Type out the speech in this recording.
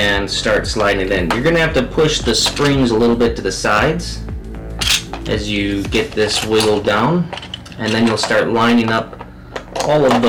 and start sliding it in. You're gonna have to push the springs a little bit to the sides as you get this wiggled down and then you'll start lining up all of the